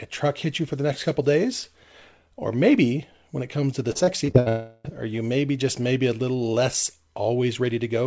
a truck hit you for the next couple days? Or maybe when it comes to the sexy times, are you maybe just maybe a little less always ready to go